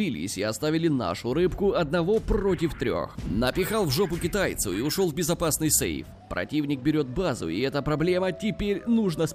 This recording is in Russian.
слились и оставили нашу рыбку одного против трех. Напихал в жопу китайцу и ушел в безопасный сейф. Противник берет базу, и эта проблема теперь нужно